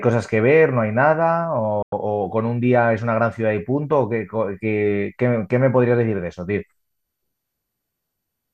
cosas que ver, no hay nada? ¿O, o con un día es una gran ciudad y punto? ¿O qué, co- qué- qué- qué me podrías decir de eso, tío?